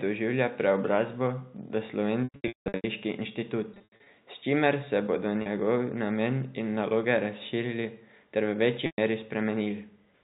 doživlja preobrazbo v Slovenski gledališki inštitut, s čimer se bodo njegov namen in naloge razširili ter v večji meri spremenili.